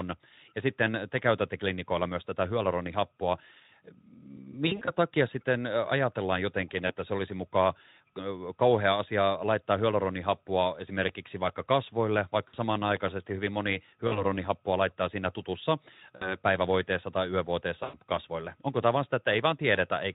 on. Ja sitten te käytätte klinikoilla myös tätä hyaluronihappoa minkä takia sitten ajatellaan jotenkin, että se olisi mukaan kauhea asia laittaa hyaluronihappoa esimerkiksi vaikka kasvoille, vaikka samanaikaisesti hyvin moni hyaluronihappoa laittaa siinä tutussa päivävoiteessa tai yövuoteessa kasvoille? Onko tämä vasta, että ei vaan tiedetä